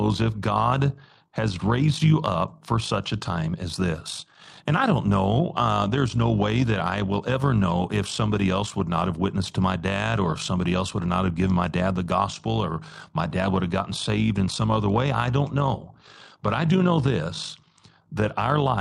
if God has raised you up for such a time as this? And I don't know. Uh, there's no way that I will ever know if somebody else would not have witnessed to my dad, or if somebody else would not have given my dad the gospel, or my dad would have gotten saved in some other way. I don't know. But I do know this that our